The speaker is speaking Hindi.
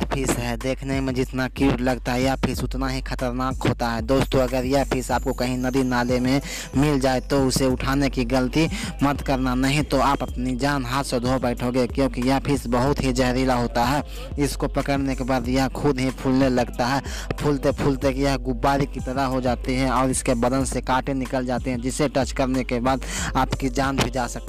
फिश है देखने में जितना क्यूट लगता है यह फिश उतना ही खतरनाक होता है दोस्तों अगर यह फिश आपको कहीं नदी नाले में मिल जाए तो उसे उठाने की गलती मत करना नहीं तो आप अपनी जान हाथ से धो बैठोगे क्योंकि यह फिश बहुत ही जहरीला होता है इसको पकड़ने के बाद यह खुद ही फूलने लगता है फूलते फूलते यह गुब्बारे की तरह हो जाती है और इसके बदन से कांटे निकल जाते हैं जिसे टच करने के बाद आपकी जान भी जा